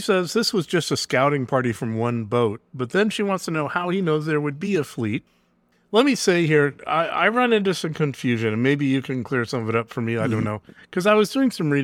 says this was just a scouting party from one boat. But then she wants to know how he knows there would be a fleet. Let me say here, I, I run into some confusion, and maybe you can clear some of it up for me. I don't know. Because I was doing some reading